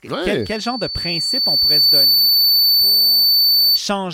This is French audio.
quel, quel, genre de principe on pourrait se donner pour euh, changer